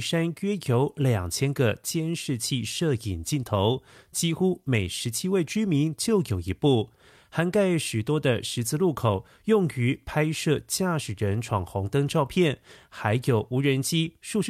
山约有两千个监视器摄影镜头，几乎每十七位居民就有一部，涵盖许多的十字路口，用于拍摄驾驶人闯红灯照片。还有无人机、数十